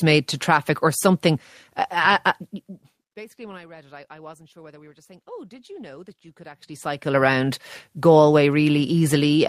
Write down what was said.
made to traffic or something. Uh, uh, uh, basically, when I read it, I, I, wasn't sure whether we were just saying, "Oh, did you know that you could actually cycle around Galway really easily?"